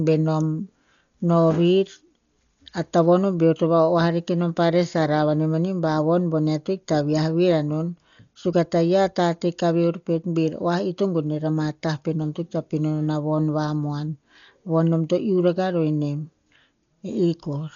benom no vir. A tavon o beor va o- oah rer kenom pa res harah varu mani ba a von boneh to ikta viah vir anon. Suk a taia tateh kaveor pet bir oah ir to gon rer ama tah penom ito ikta pino en a von vamoan. Von nom to iuh raka inem, e i kor.